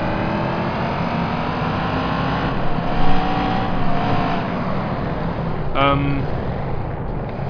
Ähm